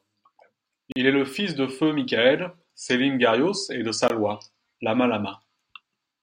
Il est le fils de feu Mikhaël Selim Gharios et de Salwa Lamaa Lamaa.